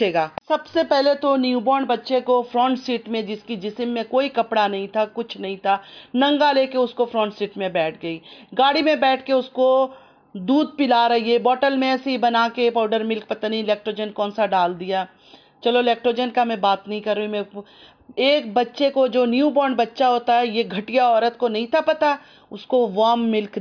पूछेगा सबसे पहले तो न्यूबॉर्न बच्चे को फ्रंट सीट में जिसकी जिसम में कोई कपड़ा नहीं था कुछ नहीं था नंगा लेके उसको फ्रंट सीट में बैठ गई गाड़ी में बैठ के उसको दूध पिला रही है बॉटल में ऐसे ही बना के पाउडर मिल्क पता नहीं इलेक्ट्रोजन कौन सा डाल दिया चलो इलेक्ट्रोजन का मैं बात नहीं कर रही मैं एक बच्चे को जो न्यू बॉर्न बच्चा होता है ये घटिया औरत को नहीं था पता उसको वार्म मिल्क